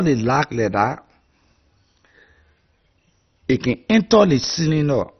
ley lock leh dah a can enter ley cylinder